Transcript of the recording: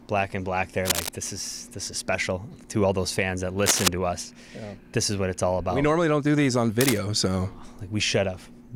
black and black there. Like this is this is special to all those fans that listen to us. Yeah. This is what it's all about. We normally don't do these on video, so like we should have.